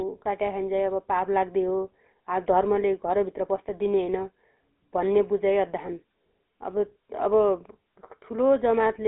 काट्या खाइन्झाइ अब पाप लाग्देहो धर्मले घरभित्र पस्त दिने होइन भन्ने बुजाइ अद्दाछन् । अब ठुलो जमातले